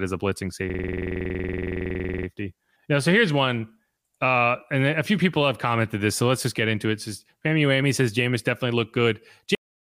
as a blitzing safety. Now, so here's one. Uh, and a few people have commented this, so let's just get into it. it says Fammy Whammy says Jameis definitely looked good.